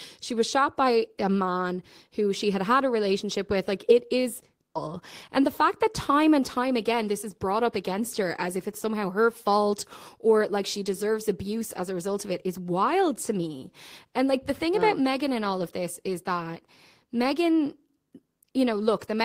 She was shot by a man who she had had a relationship with. Like, it is terrible. And the fact that time and time again this is brought up against her as if it's somehow her fault or like she deserves abuse as a result of it is wild to me. And like the thing about Megan and all of this is that Megan you know, look, the